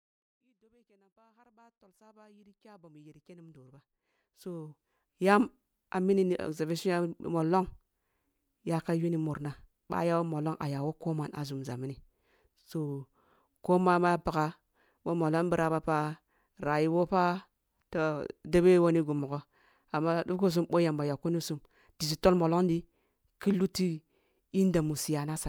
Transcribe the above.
Ɓi dobe enan pa har ъa tolsa’a ba yirri kya bamu eyeri kenni mudori ba so yam mini ni observation yam mollong yaka yunni murna ъa ayawo mollong ayawo koman a nȝumȝa mini so ko man ma ya paga bo mollong ъira ba pa rayuwo pa to dobe gimmogo amma dukkusum ъo yamba yakkunisum, khisu tol molongdi khiluti nhenda mu yani a